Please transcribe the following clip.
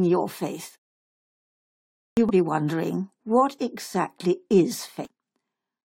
your faith? You be wondering what exactly is faith?